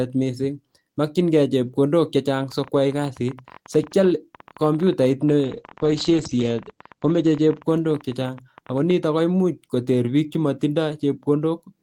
mising mokyinkee chepkondok chechang sikwai kazit sikial komputait neboishen sieti komoche chepkondok chechang ako nitok koimuch koter biik chemotindo chepkondok